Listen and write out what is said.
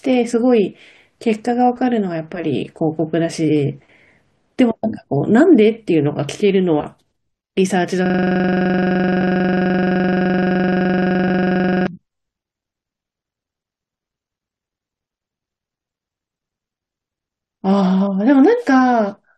てすごい結果が分かるのはやっぱり広告だし、なんかこうなんでっていうのが聞けるのはリサーチだああ、でもなんか、